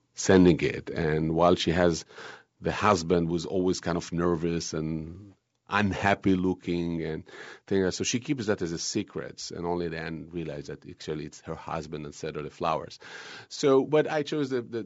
sending it. And while she has the husband was always kind of nervous and unhappy looking and things. So she keeps that as a secret and only then realized that actually it's her husband instead of the flowers. So, but I chose the, the,